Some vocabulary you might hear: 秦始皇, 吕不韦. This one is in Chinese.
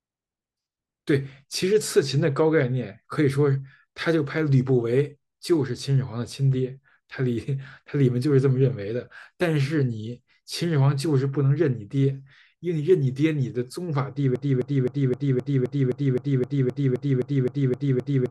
对，其实刺秦的高概念可以说，他就拍吕不韦就是秦始皇的亲爹，他里他里面就是这么认为的。但是你秦始皇就是不能认你爹，因为你认你爹，你的宗法地位